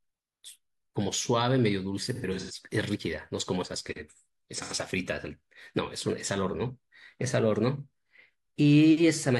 como suave, medio dulce, pero es, es rígida. No es como esas que, esa masa frita. es al- No, es, un- es al horno. Es al horno. Y es